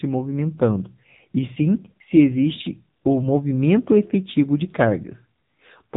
se movimentando, e sim se existe o movimento efetivo de cargas.